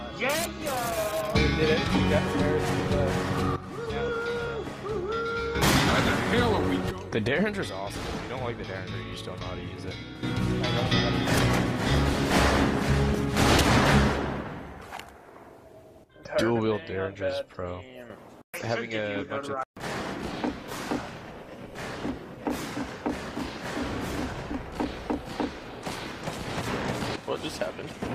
much? Yeah! You did it. We got the the hell are we The Derringer's awesome. If you don't like the Derringer, you just don't know how to use it. Dual wield Derringer's pro. Having a bunch of what just happened?